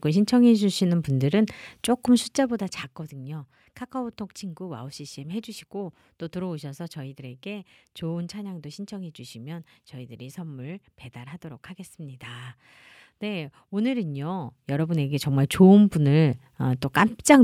신청해 주시는 분들은 조금 숫자보다 작거든요. 카카오톡 친구 와우CCM 해주시고 또 들어오셔서 저희들에게 좋은 찬양도 신청해 주시면 저희들이 선물 배달하도록 하겠습니다. 네, 오늘은요. 여러분에게 정말 좋은 분을 어, 또 깜짝